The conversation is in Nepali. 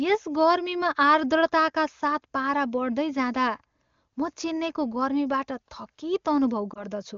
यस गर्मीमा आर्द्रताका साथ पारा बढ्दै जाँदा म चेन्नईको गर्मीबाट थकित अनुभव गर्दछु।